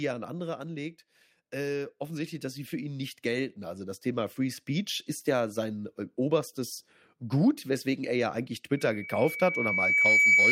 er an andere anlegt, äh, offensichtlich, dass sie für ihn nicht gelten. Also das Thema Free Speech ist ja sein äh, oberstes gut, weswegen er ja eigentlich Twitter gekauft hat oder mal kaufen wollte.